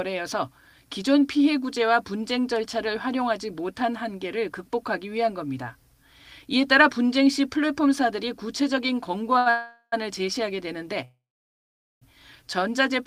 거래여서 기존 피해 구제와 분쟁 절차를 활용하지 못한 한계를 극복하기 위한 겁니다. 이에 따라 분쟁 시 플랫폼사들이 구체적인 권고안을 제시하게 되는데 전자제품을